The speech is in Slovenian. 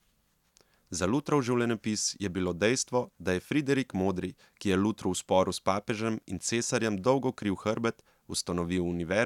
Za Lutrov življenjepis je bilo dejstvo, da je Friderik Modri, ki je Lutru v sporu s papežem in cesarjem dolgo kril hrbet, ustanovil univerzo,